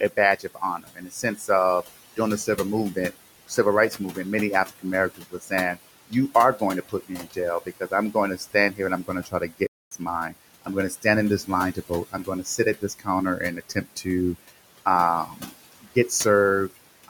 a badge of honor, in a sense of during the Civil Movement, civil rights movement, many African Americans were saying, You are going to put me in jail because I'm going to stand here and I'm going to try to get what's mine. I'm going to stand in this line to vote. I'm going to sit at this counter and attempt to um, get served.